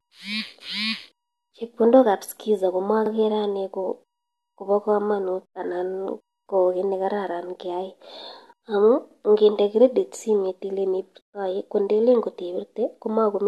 Chepkondokab skiza komogere ana Kobe komonut ana ko kit nekararan keyai amun ingine kredit simet Ile ibirtoen ndile ko ibirte ko mokimi